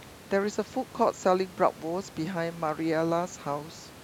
there is a food court selling Bratwurst behind Mariela's house